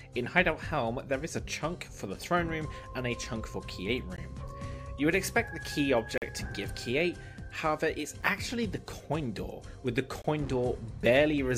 In Hideout Helm, there is a chunk for the throne room and a chunk for Key 8 room. You would expect the key object to give Key 8, However, it's actually the coin door, with the coin door barely